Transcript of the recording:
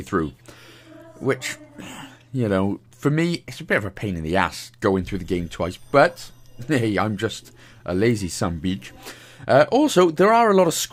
playthrough. Which, you know, for me, it's a bit of a pain in the ass going through the game twice, but hey, I'm just a lazy sun beach. Uh, also, there are a lot of